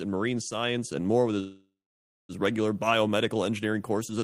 in marine science and more with his regular biomedical engineering courses at